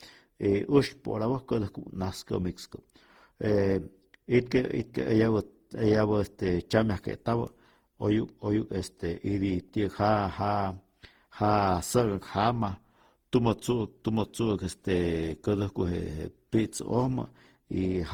e usypä orapoj kätäjku'k naskämikskä', e itke' itke' eyapä eyapä este tzyamajke'tapä', oyu'k oyu'k este ititi'yäk ja ja ja sä'nhä'k jama, tumä tzu'äk tumä tzu'äk este kätäjku je je pitzä'ojmä y